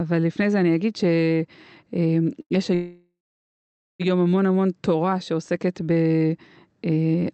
אבל לפני זה אני אגיד שיש היום המון המון תורה שעוסקת ב...